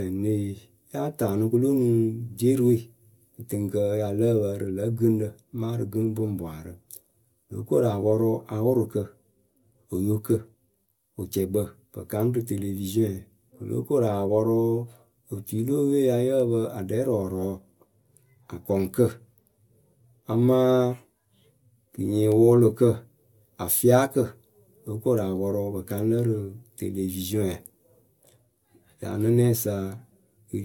ŋ née yee. yáa taanɨ kɨ lo nuŋ dierɨ we kɨtɨŋkǝ ya lǝ́ǝ pǝ rɨ lǝ̌ gɨŋrǝ amaa rɨ gɨŋpʊŋpwaarǝ Pɨ lóo koru apɔrʊ awʊrʊkǝ Oyokǝ wɨcɛkpǝ pɨ kaŋ rɨ televiziɔŋɛ, pɨ lóo koru apɔrʊ otui le eyɨwe ya yǝ́ǝ pǝ aɖɛ rɔɔrɔɔ Akɔŋkǝ amaa, kɨnyiwʊʊlʊkǝ afiakǝ pɨ lóo koru apɔrʊ pɨ kaŋ lǝ rɨ televiziɔŋɛ, rɨ anɨnɛyɨ sa wɨ